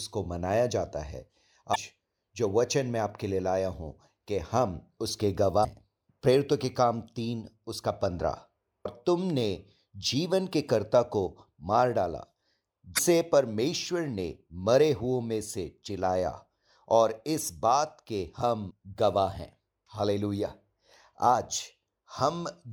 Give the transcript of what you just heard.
उसको मनाया जाता है आज जो वचन मैं आपके लिए लाया हूं कि हम उसके गवाह हैं प्रेरित के काम तीन उसका पंद्रह और तुमने जीवन के कर्ता को मार डाला जिसे परमेश्वर ने मरे हुओं में से चिलाया और इस बात के हम गवाह हैं हालेलुया आज हम